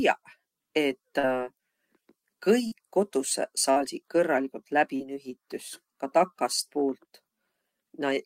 kaiaq, et kõik kotussõq saasiq kõrraligult läbi nühitüs, ka takastpuult na e-